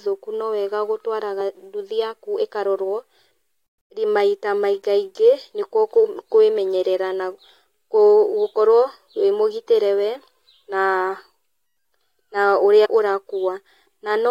thũku no wega gũtwaraga nduthi yaku ĩkarorwo maita maingaingĩ nĩkuo kwĩmenyerera na gũkorwo wĩ mũgitĩre wee na ũrĩa ũrakuua. Na no